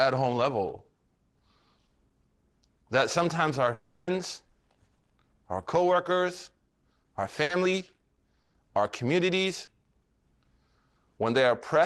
at home level. That sometimes our friends, our coworkers, our family, our communities, when they are